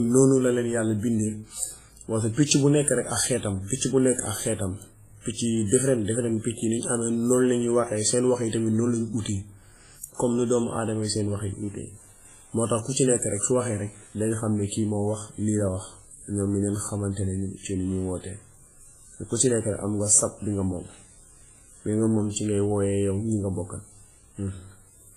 noonu la leen yàlla bindee. Waxi picc bu nekk rekk ak xeetam picc bu nekk ak xeetam; picc yi def ren def ren. Picc yi niñ amee noon lañuy waxee. Seen wax yi itam noon lañ uutee comme ni doomu aadama yi seen wax yi uutee. Moo tax ku ci nekk, su waxee rekk dañ xam ne kii moo wax, lii la wax. Ñoom dinañ xamantane ci ni ñuy wootee. Ku ci nekk am nga sab bi nga moom. Noonu moom ci nga wowee yaw ci ñi nga bokkal.